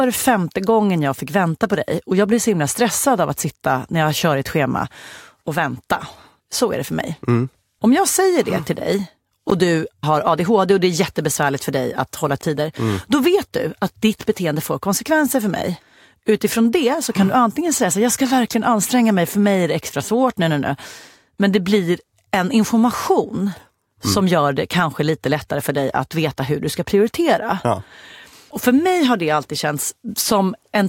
var det femte gången jag fick vänta på dig och jag blir så himla stressad av att sitta när jag kör ett schema och vänta. Så är det för mig. Mm. Om jag säger det till dig och du har ADHD och det är jättebesvärligt för dig att hålla tider. Mm. Då vet du att ditt beteende får konsekvenser för mig. Utifrån det så kan mm. du antingen säga så jag ska verkligen anstränga mig, för mig är det extra svårt nu, nu, nu. Men det blir en information mm. som gör det kanske lite lättare för dig att veta hur du ska prioritera. Ja. Och för mig har det alltid känts som en